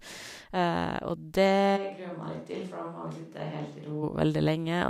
Og det gruer jeg meg litt til, for da må vi sitte helt i ro veldig lenge,